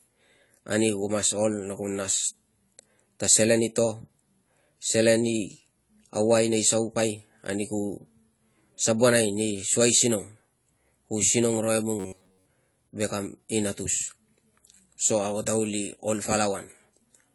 ani ku mas ol na ku nas ta selen i to, selen i auai nei saupai ani ku sabonai ni suai sinong, ku sinong ro emung ve kam inatus so ago ta kuli ol palau an,